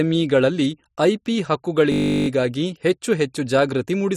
ಎಂಎಸ್ಎಂಇಗಳಲ್ಲಿ IP ಹಕ್ಕುಗಳಿಗಾಗಿ ಹೆಚ್ಚು ಹೆಚ್ಚು ಜಾಗೃತಿ